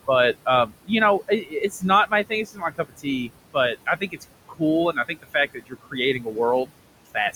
but um, you know, it, it's not my thing. It's just my cup of tea. But I think it's cool, and I think the fact that you're creating a world is